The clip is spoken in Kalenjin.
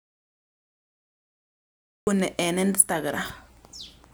nguno eng' instagram